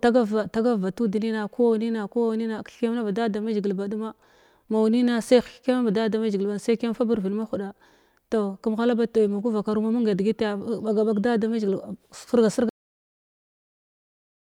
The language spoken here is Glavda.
tagar tagav ba ynd nima ko aunina kithe kiyam na ba da mazhigil ba ɗuma mau nina sai hekkyam bada damazhigil sa i kiyam fubar vid mahida toh kam ghala ba taimaku vakaru momuna digit ɓaga ɓag da damazhigil sirge sirga